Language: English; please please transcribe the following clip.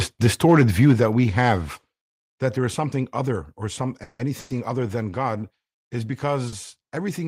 this distorted view that we have that there is something other or some anything other than God, is because everything